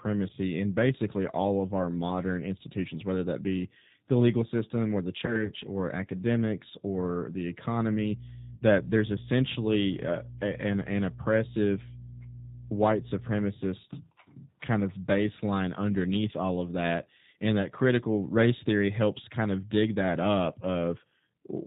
supremacy in basically all of our modern institutions, whether that be the legal system or the church or academics or the economy, that there's essentially uh, an an oppressive white supremacist kind of baseline underneath all of that and that critical race theory helps kind of dig that up of